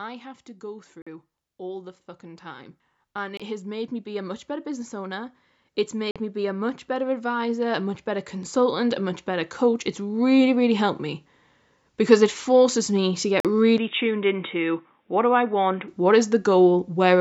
I have to go through all the fucking time. And it has made me be a much better business owner. It's made me be a much better advisor, a much better consultant, a much better coach. It's really, really helped me because it forces me to get really tuned into what do I want, what is the goal, where